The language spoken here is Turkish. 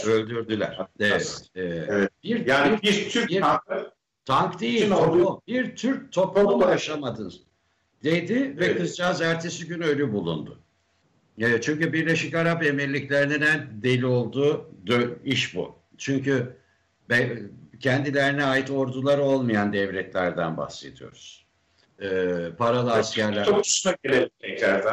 Öldürdüler. Evet. Ee, evet. Bir, yani bir, bir Türk bir, tankı tank değil topu, bir Türk topu mu aşamadınız? Dedi evet. ve kızcağız ertesi gün ölü bulundu. Ee, çünkü Birleşik Arap Emirlikleri'nden deli olduğu iş bu. Çünkü ve kendilerine ait orduları olmayan devletlerden bahsediyoruz. E, paralı askerler. Otobüsüne gelelim tekrardan.